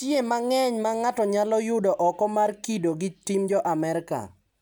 mang`eny ma ng`ato nyalo yudo oko mar kido gi tim jo Amerka.